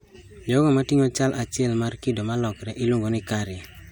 Jogo mating'o chal achiel mar kido molokre iluongo ni carrier